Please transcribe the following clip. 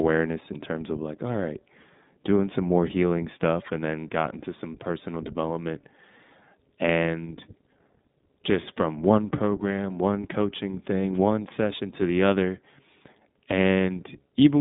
awareness in terms of like, all right, doing some more healing stuff and then got into some personal development. And just from one program, one coaching thing, one session to the other. And even